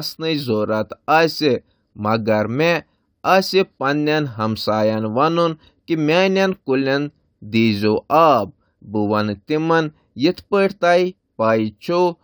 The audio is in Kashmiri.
گَژھان تہٕ بہٕ چُھس یژھان پننِس ہمساین وَنُن زِ سُہ کَرٕ سانٮ۪ن کُلٮ۪ن آب دِنہٕ، ییٚلہِ زن بہٕ دوٗر روزُن۔ تِکیازِ توہہِ چھِو